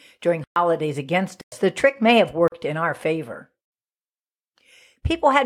during holidays against us, the trick may have worked in our favor. People had